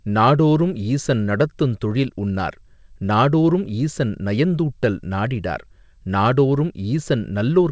நாடோறும் ஈசன் நடத்துந் தொழில்உன்னார் நாடோறும் ஈசன் நயந்தூட்டல் நாடிடார் நாடோறும் ஈசன்